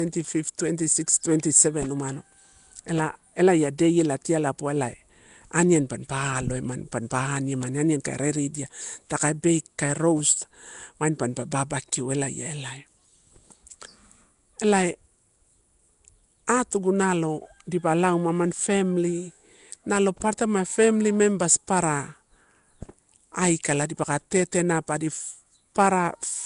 twenty fifth, twenty six, twenty seven umano, elaia day elea tiala poa ela aniani pampa alo emani, pampa aniemani, aniani kai redidia taka bake, kai roast wain pampa barbeque elaia ela. Elae atugu nalo dipa lauma amani family nalo papara taim uai family members papara aikala dipa ka tetenap adi papara